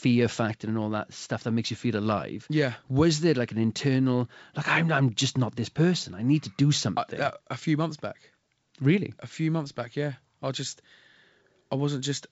fear factor and all that stuff that makes you feel alive? Yeah, was there like an internal like I'm I'm just not this person. I need to do uh, something. a, uh, a few months back, really, a few months back, yeah. I just I wasn't just